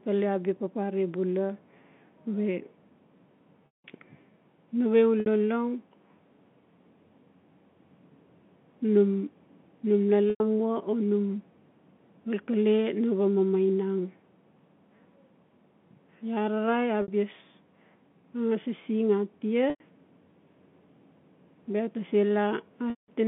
atali abia papare vbula we nawe u lolong nu num lalamua or num xalkale naba mamainang. Ararai abia asising atia bia ta sela